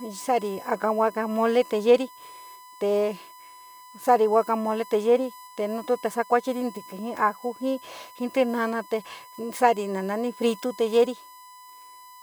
sari a guakamole te yerí te sorri guokai mole te yeeri nouu to te sakuachiri ntikií jii aju, jii tínana te sa´ari nanani fritu te yeri.